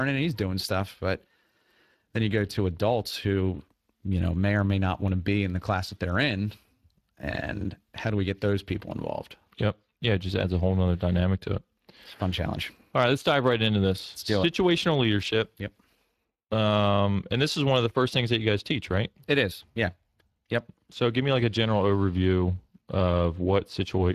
learning and he's doing stuff but then you go to adults who you know may or may not want to be in the class that they're in and how do we get those people involved yep yeah it just adds a whole nother dynamic to it fun challenge all right let's dive right into this situational leadership yep um and this is one of the first things that you guys teach right it is yeah yep so give me like a general overview of what situational